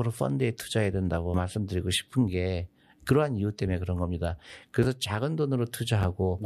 펀드에 투자해야 된다고 말씀드리고 싶은 게 그러한 이유 때문에 그런 겁니다. 그래서 작은 돈으로 투자하고